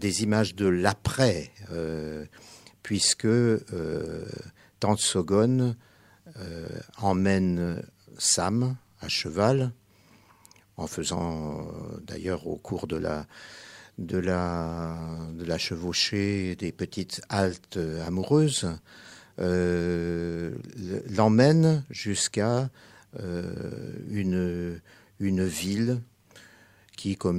des images de l'après, puisque Tante Sogone emmène Sam à cheval, en faisant d'ailleurs au cours de la de la, la chevauchée des petites haltes amoureuses euh, l'emmène jusqu'à euh, une, une ville qui, comme